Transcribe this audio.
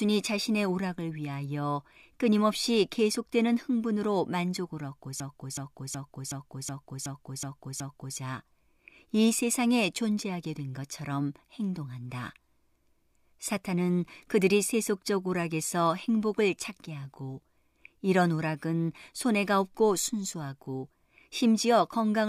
자신의 오락을 위하여 끊임없이 계속되는 흥분으로 만족을 얻고자 이 세상에 존재하게 된 것처럼 행동한다. 사탄은 그들이 세속적 오락에서 행복을 찾게 하고 이런 오락은 손해가 없고 순수하고 심지어 건강을